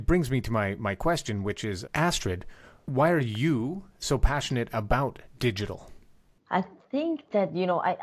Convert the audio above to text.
brings me to my my question which is astrid why are you so passionate about digital i think that you know i